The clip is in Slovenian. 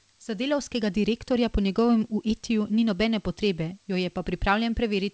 Za delavskega direktorja po njegovem v Etiju ni nobene potrebe, jo je pa pripravljen preveriti